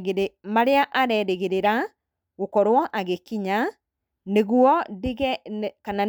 arerĩgĩrĩra gũkorwo agĩkinya, nĩguo